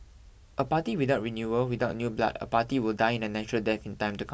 a party without renewal without new blood a party will die in a natural death in time to